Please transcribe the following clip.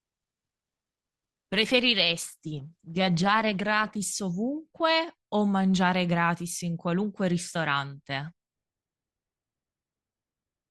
Preferiresti viaggiare gratis ovunque o mangiare gratis in qualunque ristorante?